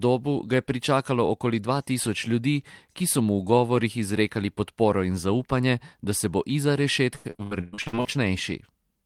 Dobu ga je pričakalo okoli dva tisoč ljudi, ki so mu v govorih izrekali podporo in zaupanje, da se bo izza rešetk vrnil še močnejši.